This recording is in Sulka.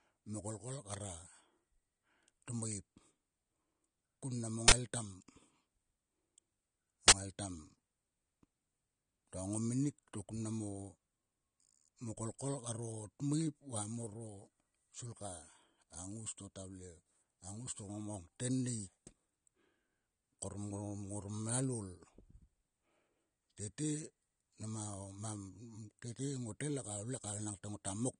Mkol kol kar a tmoip. kun mnam a ngail tam. Ngail tam to a ngouminik to kun mnam o mkolkol kar o tmoip va mor o sulka. A ngous to ta vle. a ngous to tenik mkor ngolmialol. Tete mnam o mang tete ngotle ka vle enangte ngota